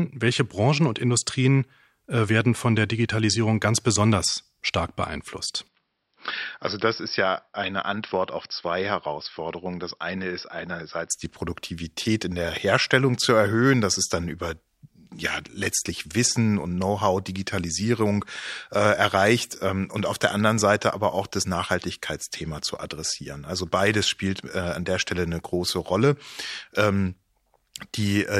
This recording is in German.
Welche Branchen und Industrien äh, werden von der Digitalisierung ganz besonders stark beeinflusst? Also das ist ja eine Antwort auf zwei Herausforderungen. Das eine ist einerseits die Produktivität in der Herstellung zu erhöhen. Das ist dann über ja letztlich Wissen und Know-how, Digitalisierung äh, erreicht ähm, und auf der anderen Seite aber auch das Nachhaltigkeitsthema zu adressieren. Also beides spielt äh, an der Stelle eine große Rolle. Ähm, die äh,